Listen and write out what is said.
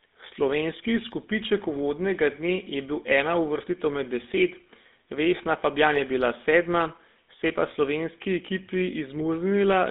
Slovenski izkupiček uvodnega dne je bil ena uvrstitev med deset, Vesna Fabjan je bila sedma, se je pa slovenski ekipi izmuznila